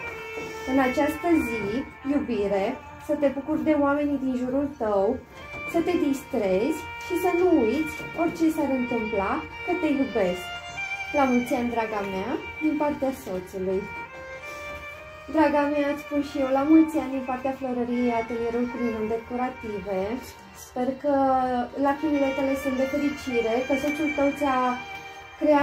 În această zi, iubire, să te bucuri de oamenii din jurul tău, să te distrezi și să nu uiți orice s-ar întâmpla că te iubesc. La mulți ani, draga mea, din partea soțului! Draga mea, îți spun și eu la mulți ani din partea florăriei atelierul cu Decorative. Sper că lacrimile tale sunt de fericire, că soțul tău ți-a creat